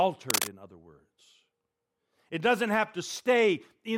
altered, in other words. It doesn't have to stay in